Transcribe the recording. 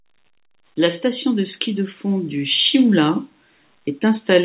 La station de ski de fond du Chioula est installée